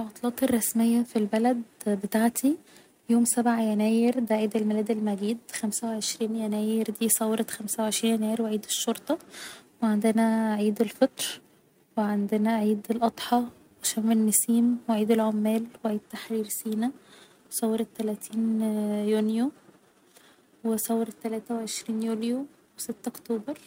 العطلات الرسمية في البلد بتاعتي يوم سبعة يناير ده عيد الميلاد المجيد خمسة و عشرين يناير دي ثورة خمسة و عشرين يناير و عيد الشرطة و عندنا عيد الفطر و عندنا عيد الاضحى و شم النسيم و عيد العمال و عيد تحرير سينا و ثورة تلاتين يونيو و ثورة تلاتة و عشرين يوليو و ستة اكتوبر